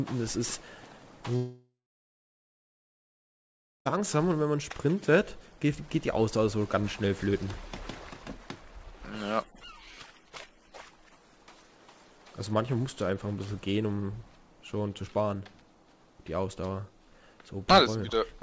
das ist langsam und wenn man sprintet, geht, geht die Ausdauer so ganz schnell flöten. Ja. Also manchmal musst du einfach ein bisschen gehen, um schon zu sparen. Die Ausdauer. So, Alles ah, Bäume. wieder Beeren,